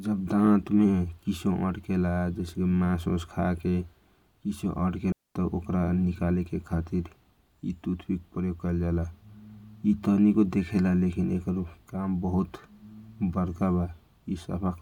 जब दातमे किसो किसो अडकेला मास खायला केबाद ओकरा निकाले के लागी प्रयोग